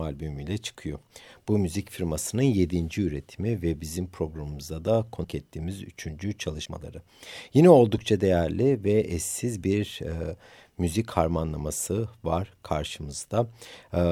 albümüyle çıkıyor. Bu müzik firmasının 7. üretimi ve bizim programımıza da konuk ettiğimiz 3. çalışmaları. Yine oldukça değerli ve eşsiz bir... E, müzik harmanlaması var karşımızda.